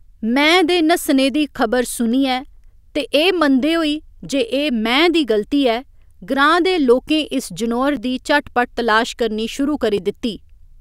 मैंह्‌‌ दे नस्सने दी खबर सुनियै ते एह्‌‌ मनदे होई जे एह्‌‌ मैंह्‌‌ दी गल्ती ऐ, ग्रांऽ दे लोकें इस जनोअर दी झटपट तलाश करनी शुरू करी दित्ती।